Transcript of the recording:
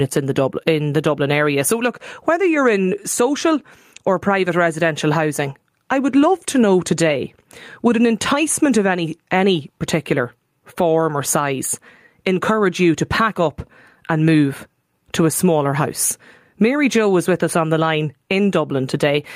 in the, in the Dublin area. So, look, whether you're in social or private residential housing, I would love to know today would an enticement of any, any particular form or size encourage you to pack up and move to a smaller house? Mary Jo was with us on the line in Dublin today.